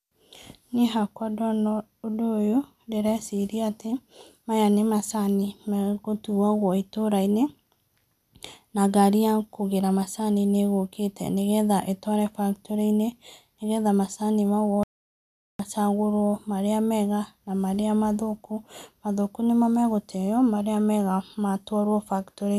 Niĩ hakwa ndona ũndũ ũyũ ndĩreciria atĩ maya nĩ macani megũtuagwo itũra-inĩ na ngari ya kũgĩra macani nĩĩgũkĩte, nĩgetha ĩtware bakitorĩ-inĩ, nĩgetha macani mau o macagũrwo marĩa mega na marĩa mathũku. Mathũku nĩmo megũteyo, marĩa mega matwarwo bakitorĩ-inĩ,